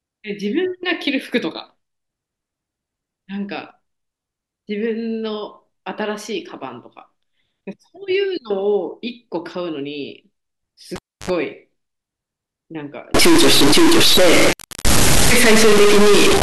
で自分が着る服とか、なんか、自分の新しいカバンとか。そういうのを1個買うのに、すごい、なんか躊躇して躊躇して、最終的に、